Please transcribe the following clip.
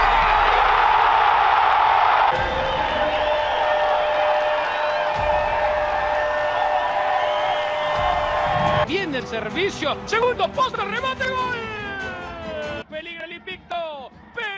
viene el servicio. Segundo poste, remate, gol. Peligra el invicto.